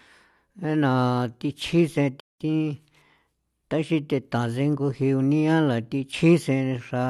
jee na thi chje sen thi tixi theta sen nguji uniala thi chji sen xra